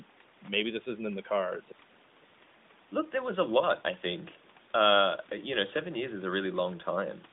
maybe this isn't in the cards. Look, there was a lot. I think uh, you know, seven years is a really long time